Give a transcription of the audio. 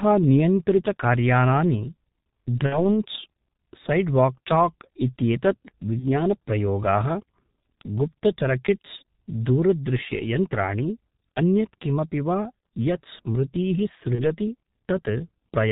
नियन्त्रितकार्यानानि, drones, sidewalk chalk इत्येतत्, विज्ञानप्रयोगाः, गुप्तचरकिट्स्, दूरदृश्ययन्त्राणि, अन्यत् किमपि वा यत् स्मृतीः सृजति तत्